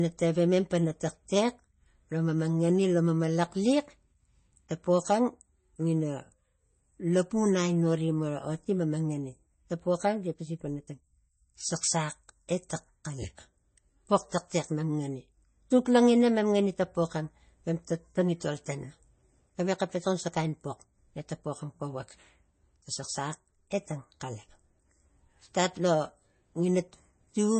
tavai mem pana taxtex lo mema nagani lo mema laxliax. ta pox ang ngina lapun aino riga oti mem ngani ta pox ang riga pising pantang saxsax eta xala. Pox taxtex mem ngani tuk longina mem ngani ta pox ang mem ta tangintol tana gavexa tokon sombuxan kain pox ne ta pox ang pavak ta saxsax etang xala. Stat longina tivumem